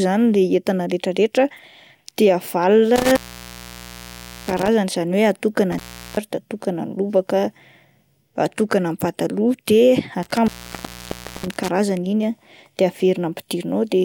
zagny ny entana retraretra ah de avalina karazany izany hoe atokana tiserta atokana ny lobaka atokana ny pataloha de karazany iny ah de averina ampidirina ao de